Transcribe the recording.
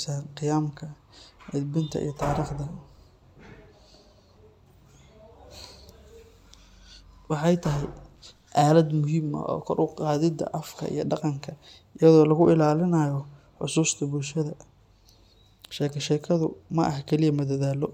qiyamka, edbinta, iyo taariikhda. Waxay tahay aalad muhiim u ah kor u qaadidda afka iyo dhaqanka, iyadoo lagu ilaaliyo xusuusta bulshada. Sheeko-sheekadu ma aha kaliya madadaalo.